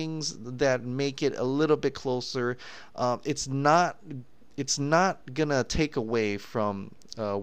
things that make it a little bit closer. Uh, it's not it's not gonna take away from uh,